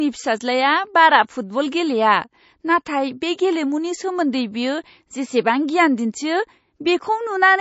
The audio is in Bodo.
फिसाज्लाया बारा फुटबल गेलेया, नाथाय बे गेलेमुनि सोमोन्दै बियो जिसिबां गियान दिन्थियो, बेखौ नुनानै